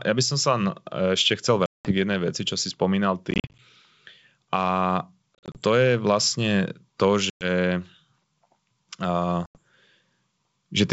ja by som sa ešte chcel k jednej veci, čo si spomínal ty. A to je vlastne to, že, a, že ty